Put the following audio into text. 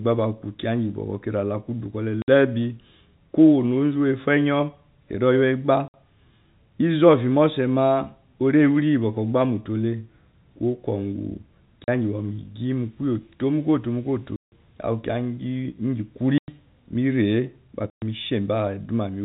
aku kiya ngi kira la kudu kole lebe duka onzu wefinyo eri eyiwegba ezuafi mosehma eri ley kowo kongu mokwonto mokwotomegi kiya ngi kori